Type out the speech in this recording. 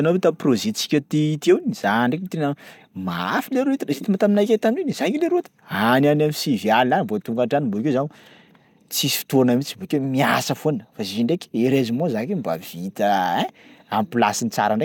hitanao tam'projet-ntsika ti- teo iny za ndraiky tena mafy leroa t- izitima taminakay tamin'iny za nge leroa any any am'sivy alina any vao tonga an-trano bôkeo zaho tsisy fotoana mihotsy bakeo miasa foana fa zio ndraiky heureusement zaka io mba vita ein am'plasiny tsara